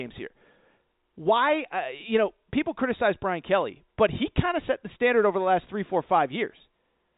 games here. Why, uh, you know, people criticize Brian Kelly, but he kind of set the standard over the last three, four, five years.